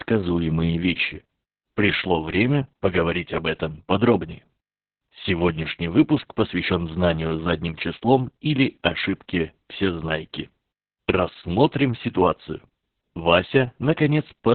непредсказуемые вещи. Пришло время поговорить об этом подробнее. Сегодняшний выпуск посвящен знанию задним числом или ошибке всезнайки. Рассмотрим ситуацию. Вася, наконец,